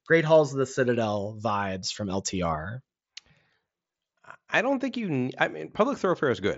Great Halls of the Citadel vibes from LTR. I don't think you. I mean, public thoroughfare is good,